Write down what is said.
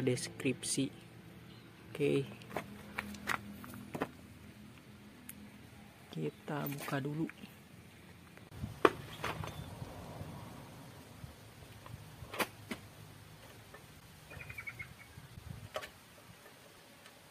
deskripsi oke kita buka dulu